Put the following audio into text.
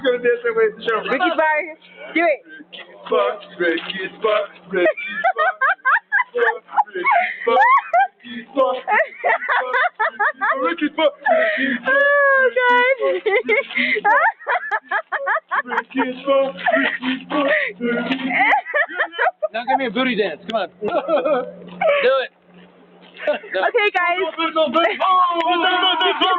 gonna dance that way at the show. Ricky's bar. Do it. Ricky's bar, Ricky's bar, Ricky's bar, Ricky's bar, Ricky's bar, Ricky's bar, Ricky's bar. Oh god. Ricky's bar, Ricky's bar, Now give me a booty dance. Come on. Do it. okay, guys.